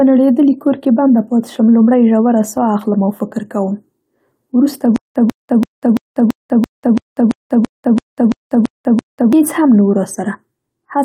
نړېدلي کور کې بنده پاتې شم، لومړی ژوره ساء اخلم او فکر کوم. وروسته هېڅ هم نه وو راسره